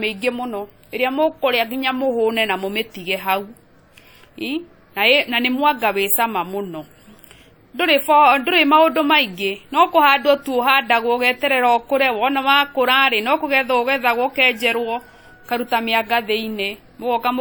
mĩingĩ mũno ĩrĩa mũkũrĩa mũhũne na mũmĩtige hau i, na nĩ mwanga wĩ cama mũno. Ndũrĩ maũndũ maingĩ no kũhandwo tu ũhandagwo ũgeterera ũkũre, wona wakũra rĩ no kũgetha ũgethgwo ũkenjerwo ũkaruta mĩanga thĩiniĩ, mũgoka